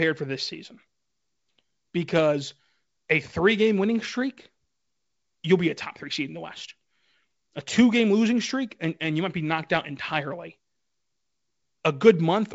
for this season because a three-game winning streak, you'll be a top three seed in the West a two game losing streak and, and you might be knocked out entirely. A good month